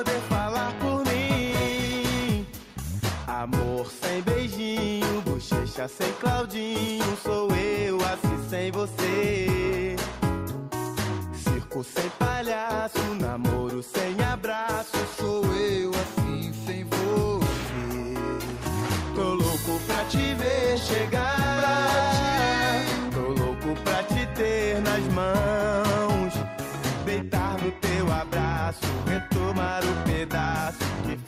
falar por mim. Amor sem beijinho, bochecha sem Claudinho, sou eu assim sem você. Circo sem palhaço, namoro sem abraço, sou eu assim sem você. Tô louco pra te ver chegar. Tô louco pra te ter nas mãos deitar no teu abraço, retomar o pedaço que